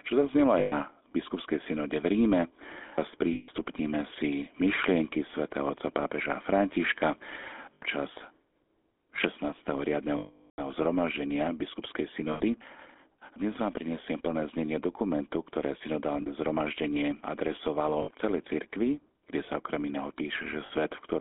čo zaznelo aj na biskupskej synode v Ríme a sprístupníme si myšlienky svätého otca pápeža Františka počas 16. riadneho zhromaždenia biskupskej synody. Dnes vám prinesiem plné znenie dokumentu, ktoré synodálne zhromaždenie adresovalo celej cirkvi kde sa okrem iného píše, že svet, v ktorom